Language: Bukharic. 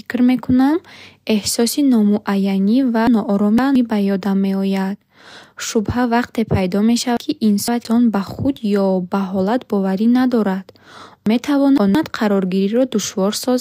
фикр мекунам, эҳсоси номуайянӣ ва нооромӣ ба ёдам меояд. Шубҳа вақте пайдо мешавад, ки инсон ба худ ё ба ҳолат боварӣ надорад. Он метавонад қароргириро душвор созад